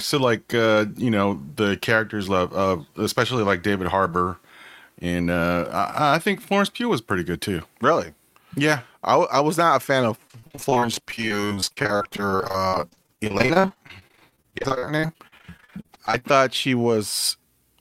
to like uh, you know the characters love, uh, especially like David Harbour, and uh, I, I think Florence Pugh was pretty good too. Really? Yeah, I, I was not a fan of Florence Pugh's character uh, Elena. Yeah. Is that her name? I thought she was